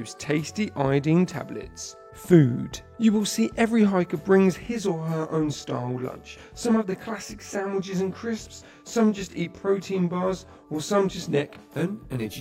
those tasty iodine tablets. Food. You will see every hiker brings his or her own style lunch. Some have the classic sandwiches and crisps, some just eat protein bars, or some just neck an energy